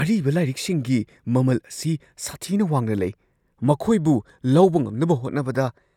ꯑꯔꯤꯕ ꯂꯥꯏꯔꯤꯛꯁꯤꯡꯒꯤ ꯃꯃꯜ ꯑꯁꯤ ꯁꯥꯊꯤꯅ ꯋꯥꯡꯅ ꯂꯩ ꯫ ꯃꯈꯣꯏꯕꯨ ꯂꯧꯕ ꯉꯝꯅꯕ ꯍꯣꯠꯅꯕꯗ